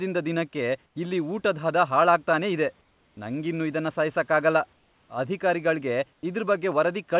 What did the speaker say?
ದಿನಕ್ಕೆ ಇಲ್ಲಿ ಊಟದ್ ಹದ ಹಾಳಾಗ್ತಾನೇ ಇದೆ. ನಂಗಿನ್ನು ಇದ್ನ ಸಹಿಸಕ್ಕಾಗಲ್ಲ, ಅಧಿಕಾರಿಗಳ್ಗೆ ಇದ್ರ್ ಬಗ್ಗೆ ವರದಿ